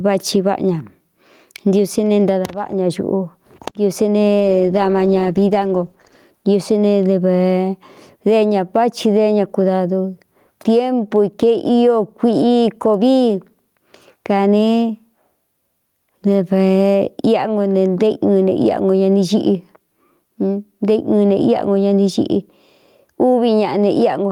váꞌci váꞌa ña ntiusé ne ntadā váꞌa ña ñuꞌu ntiuse ne dama ña vidá ngo ntiusé ne v de ña váachi dé ña kudadu tiempu ke ío kuiꞌí coovii kāne dv iꞌa no n né ia n ñn ꞌnté ɨn ne ía no ñn iꞌi úvi ñaꞌa ne íꞌa ngo